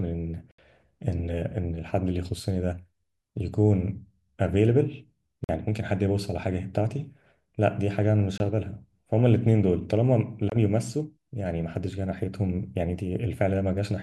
ان ان ان الحد اللي يخصني ده يكون available يعني ممكن حد يبص على حاجه هي بتاعتي لا دي حاجه انا مش هقبلها فهم الاثنين دول طالما لم يمسوا يعني ما حدش جه ناحيتهم يعني دي الفعل ده ما جاش